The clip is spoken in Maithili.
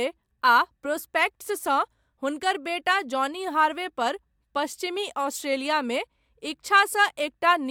आ प्रोस्पेक्टसँ हुनकर बेटा जॉनी हार्वे पर पश्चिमी ऑस्ट्रेलियामे 'इच्छासँ एकटा